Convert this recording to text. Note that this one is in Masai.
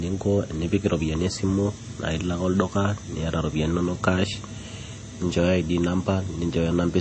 eninko tenipik iropiyiani esimu naa ilo ake olduka niata iropiyiani cash ni njooyo id number ninchooyo inamba